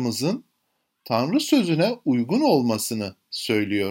Tanrı sözüne uygun olmasını söylüyor.